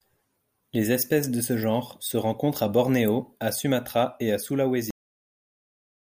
Les espèces de ce genre se rencontrent à Bornéo, à Sumatra et à Sulawesi.